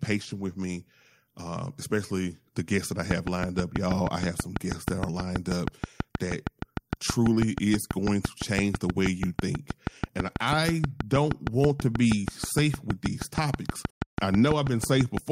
patient with me, uh, especially the guests that I have lined up, y'all. I have some guests that are lined up that truly is going to change the way you think. And I don't want to be safe with these topics. I know I've been safe